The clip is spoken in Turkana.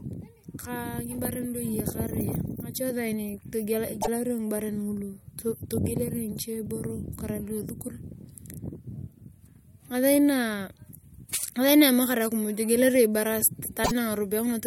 ka ngiberen lueyakosi ngache saini egilialario ngibarengulu togelere ngiche buro karai lu esukul. Ngasairi ne emamakar akiyimiy egelario ebarasit taanyunae ngaropiyae ngina